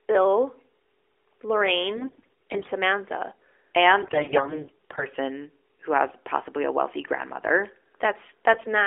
Bill, Lorraine, and Samantha. And the young person who has possibly a wealthy grandmother. That's that's